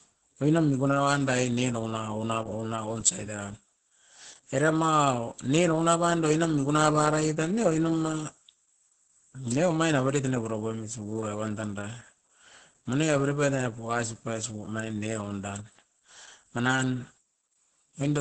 oinan mikuna wan dain nien ouna ouna ouna oun osai daran. Era manien ounaban oin nan mikuna parait anei oin ama ne omain a parait ena goro goim i tsuguna wan danda, mani avere pait ena ko ais isop aisu omain neo ondan. Manan oin da